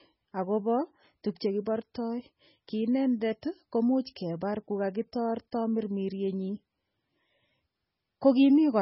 akobo tukchekibortoi ki inendet komuch kebar kukakitor tamirmiryenyi ko kimi